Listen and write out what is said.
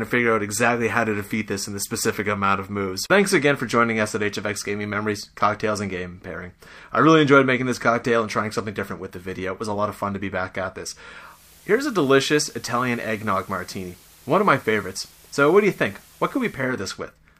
to figure out exactly how to defeat this in the specific amount of moves. Thanks again for joining us at HFX Gaming Memories, Cocktails, and Game Pairing. I really enjoyed making this cocktail and trying something different with the video. It was a lot of fun to be back at this. Here's a delicious Italian eggnog martini, one of my favorites. So what do you think? What could we pair this with?